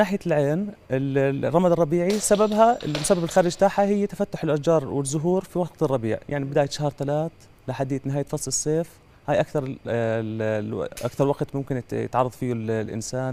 ناحيه العين الرمد الربيعي سببها المسبب الخارج تاعها هي تفتح الاشجار والزهور في وقت الربيع يعني بدايه شهر ثلاث لحديت نهايه فصل الصيف هاي اكثر اكثر وقت ممكن يتعرض فيه الانسان